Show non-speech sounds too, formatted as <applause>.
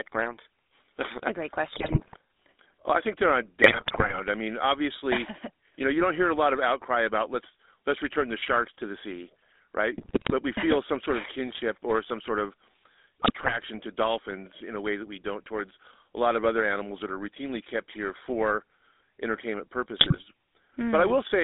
ground? That's a great question. Well, oh, I think they're on damp ground. I mean, obviously, <laughs> you know, you don't hear a lot of outcry about let's let's return the sharks to the sea, right? but we feel <laughs> some sort of kinship or some sort of attraction to dolphins in a way that we don't towards a lot of other animals that are routinely kept here for entertainment purposes. Mm. But I hmm. will say